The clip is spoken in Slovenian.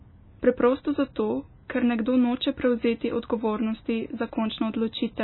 Preprosto zato, ker nekdo noče prevzeti odgovornosti za končno odločitev!